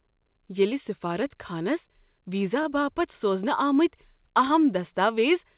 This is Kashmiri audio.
ییٚلہ سفارت خانس ویزا باپتھ سوزنہٕ آمٕتۍ اہم دستاویز